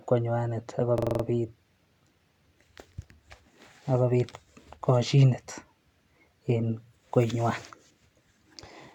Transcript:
konywanet akopit akopit koshinet en konywan